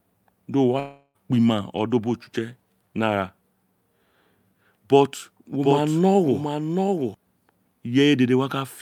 do wa kpima wo ma fr ee gba fi